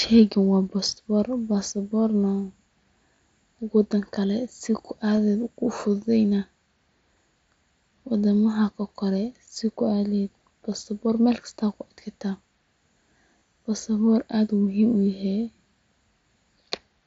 Sheygan waa bastabor, bastabor na wadan kale si ku aadi leheyd ayu kufududeyna, wadamaha oo kale si ku adlehed, bastabor Mel kista ad ku aadi karta, bastabor aad ayu muhim uyahay,